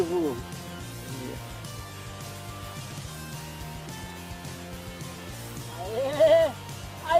vivo.